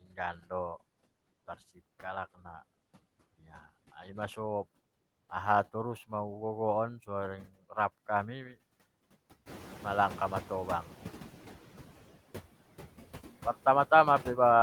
denggan do parsip kalak na, ai ima torus ma u bobohon so leng rap hami malangkah matobang. pertama-tama pe ba